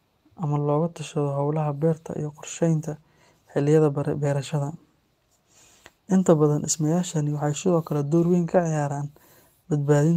ama looga tashado howlaha beerta iyo qorsheynta xilliyada beerashada. Inta badan, dhismayaashani waxay sidoo kale door weyn ka ciyaaraan badbaadinta